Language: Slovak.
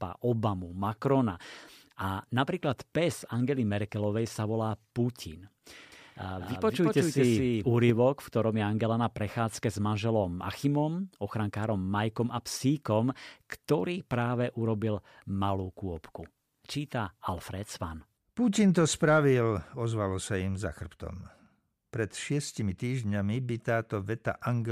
Obamu, Macrona. A napríklad pes Angely Merkelovej sa volá Putin. Vypočujte si úryvok, v ktorom je Angela na prechádzke s manželom Achimom, ochrankárom Majkom a psíkom, ktorý práve urobil malú kôpku. Číta Alfred Svan. Putin to spravil, ozvalo sa im za chrbtom. Pred šiestimi týždňami by táto veta Angele